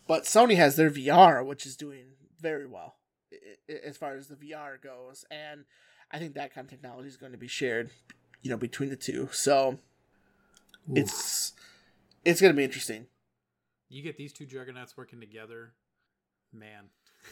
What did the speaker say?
But Sony has their VR, which is doing very well as far as the VR goes, and I think that kind of technology is going to be shared, you know, between the two. So Oof. it's it's going to be interesting. You get these two juggernauts working together, man.